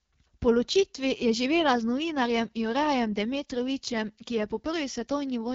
Po ločitvi je živela z novinarjem Jurajem Demetrovićem, ki je po prvi svetovni